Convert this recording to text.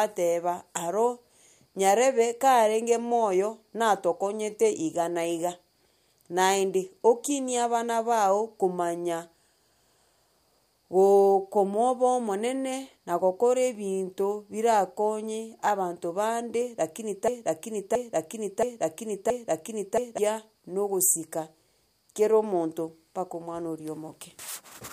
bateba aro nyarebe karenge moyo natokonyete iga na iga. Naende, okinie abana bago komanya goooo komooboa omonene nagokora ebinto bira konye abanto bande lakini tari obuya nogosika kera omonto mpaka omwana oria omoke.